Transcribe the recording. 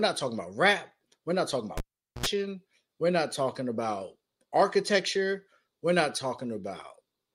not talking about rap, we're not talking about fashion, we're not talking about architecture, we're not talking about